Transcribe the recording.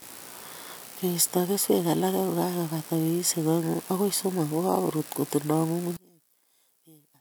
Keistoi kesweek alage kokebata wikishek oeng'u agoi somok kokarut kotindoi nyung'unyek beek